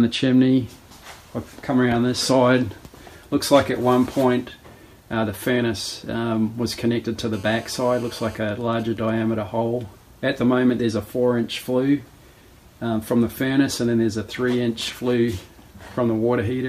the chimney. I've come around this side, Looks like at one point uh, the furnace um, was connected to the backside. Looks like a larger diameter hole. At the moment there's a 4 inch flue um, from the furnace and then there's a 3 inch flue from the water heater